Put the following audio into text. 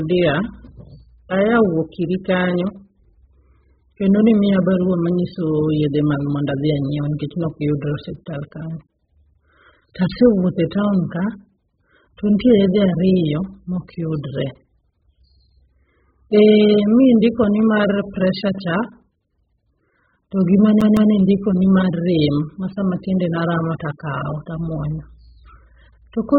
aya wuok iri kanyo kendo nimiya barua ma nyiso yedhe mag mondadhi anyiew nikech nok giyudore osipatal kanyo. Tasewuotho e taon ka, to nitie yedhe ariyo mokyudre. Ee mindiko ni mar pressure cha, togi manindiko ni mar rem ma sama tiendena rama takawo tamuonyo. Tokoro